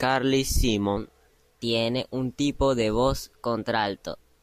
Carly Simon tiene un tipo de voz contralto.